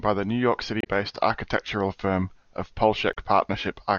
by the New York City-based architectural firm of Polshek Partnership